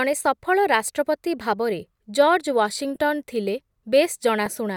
ଜଣେ ସଫଳ ରାଷ୍ଟ୍ରପତି ଭାବରେ ଜର୍ଜ ୱାଶିଂଟନ୍ ଥିଲେ ବେଶ୍ ଜଣାଶୁଣା